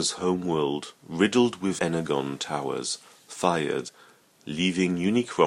homeworld riddled with Energon towers, fired, leaving Unicron